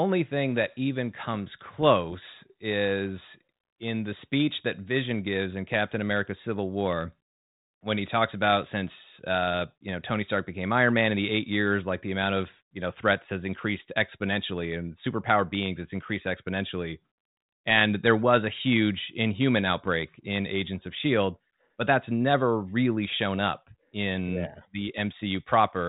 only thing that even comes close is in the speech that Vision gives in Captain America: Civil War, when he talks about since uh, you know Tony Stark became Iron Man in the eight years, like the amount of you know threats has increased exponentially, and superpower beings it's increased exponentially and there was a huge inhuman outbreak in Agents of S.H.I.E.L.D., but that's never really shown up in yeah. the MCU proper.